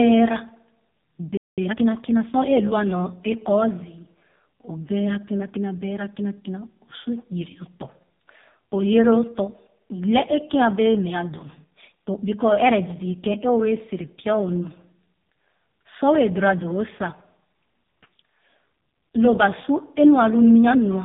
beera beera kina kina sor nor e koor zii beera kina kina beera kina kina o su yere o tɔ o yere o tɔ lɛh e ken abee meah doo because o ɛrɛ zii zii ken o wɛɛ sere pya o nu sor wɛɛ dora doo wo sa lo ba sor enu alu mua nua